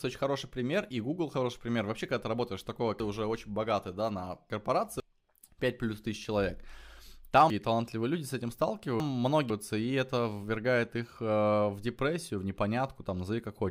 очень хороший пример, и Google хороший пример. Вообще, когда ты работаешь в такой корпорации, уже очень богатый, да, на 5 плюс тысяч человек. Там многие талантливые люди с этим сталкиваются, и это ввергает их э, в депрессию, в непонятку, там, назови как